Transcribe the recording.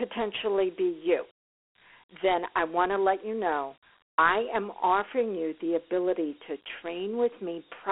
potentially be you, then I want to let you know I am offering you the ability to train with me